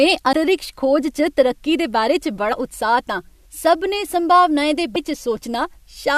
में अंतरिक्ष खोज च तरक्की दे बारे च बड़ा उत्साहत आं! सभनें संभावनाएं दे च सोचना